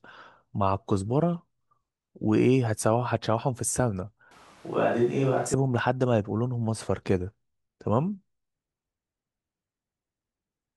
مع الكزبرة وايه هتسوح هتشوحهم في السمنة وبعدين ايه بقى تسيبهم لحد ما يبقوا لونهم اصفر كده تمام